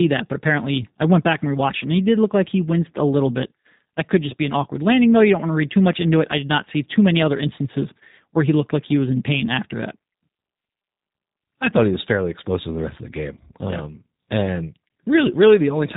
that, but apparently I went back and rewatched it, and he did look like he winced a little bit. That could just be an awkward landing, though. You don't want to read too much into it. I did not see too many other instances where he looked like he was in pain after that. I thought he was fairly explosive the rest of the game. Um, And really, really, the only time